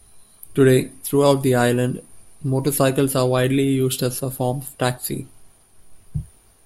Today throughout the island, motorcycles are widely used as a form of taxi.